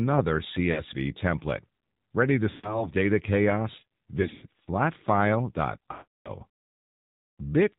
another CSV template. Ready to data chaos? Visit flatfile.io.